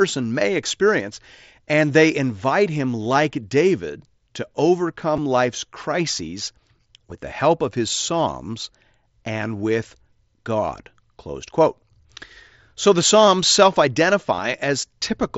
person may experience, and they invite him, like David, to overcome life's crises with the help of his Psalms and with God. Closed quote. So the Psalms self identify as typical